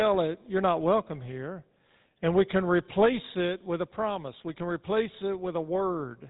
tell it, you're not welcome here. And we can replace it with a promise. We can replace it with a word.